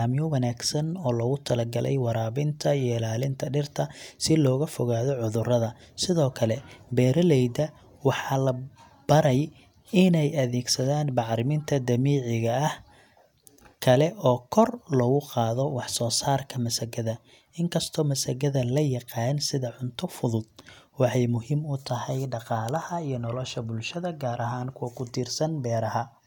nidaamyo wanaagsan oo loogu talagalay waraabinta iyo ilaalinta dhirta si looga fogaado cudurrada. Sidoo kale, beeraleyda waxaa la baray inay adeegsadaan bacriminta dabiiciga ah kale oo kor loogu qaado waxsoosaarka masagada. Inkastoo masagada la yaqaan sida cunto fudud, waxay muhiim u tahay dhaqaalaha iyo nolosha bulshada, gaar ahaan kuwa ku tiirsan beeraha.